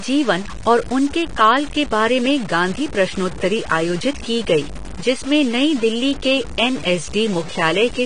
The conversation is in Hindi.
जीवन और उनके काल के बारे में गांधी प्रश्नोत्तरी आयोजित की गयी जिसमें नई दिल्ली के एन एस डी मुख्यालय के